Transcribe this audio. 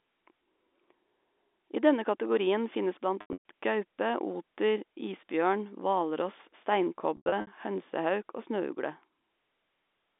I denne kategorien finnes blant annet gaupe, oter, isbjørn, hvalross, steinkobbe, hønsehauk og snøugle.